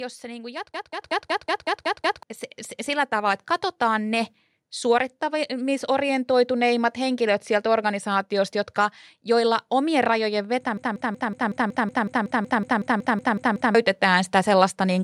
jos se niin kuin jatkuvasti se, se, sillä tavalla, että katsotaan ne – suorittamisorientoituneimmat henkilöt sieltä organisaatiosta, jotka, joilla omien rajojen vetäminen käytetään sitä sellaista niin